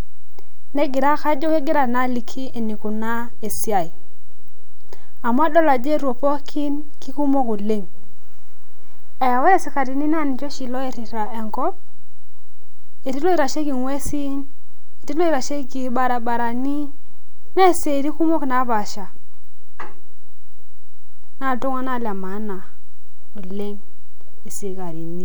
tene kajo kegira aliki enikunaa esiai amu adolta ajo eetuo pooki kekumok oleng ore sikarini na ninche oingurita enkop etii loitashieki ngwesi, etiu loingurita irbaribarani neas siaitin kumok napaasha na ltunganak le maana oleng sikarini